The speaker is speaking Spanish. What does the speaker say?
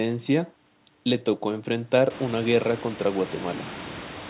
presidencia, le tocó enfrentar una guerra contra Guatemala.